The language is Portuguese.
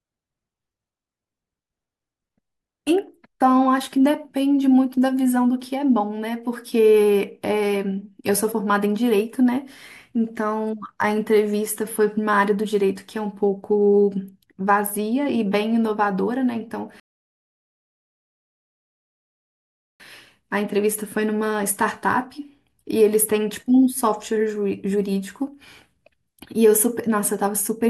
Então, acho que depende muito da visão do que é bom, né? Porque é, eu sou formada em direito, né? Então, a entrevista foi pra uma área do direito que é um pouco vazia e bem inovadora, né? Então, A entrevista foi numa startup e eles têm tipo um software ju- jurídico. E eu super, nossa, eu tava super